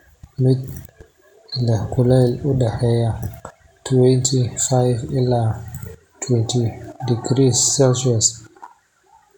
mid leh kulayl u dhexeeya twenty five ilaa thirty degrees Celsius,